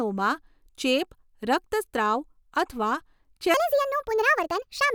ગૂંચવણોમાં ચેપ, રક્તસ્રાવ અથવા ચેલેઝિયનનું પુનરાવર્તન શામેલ